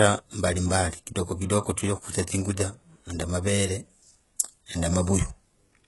mbalimbali, kidogo kidogo tu yakukuzya zingutsa nenda mavuyu